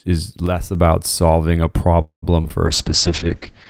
is less about solving a problem for a specific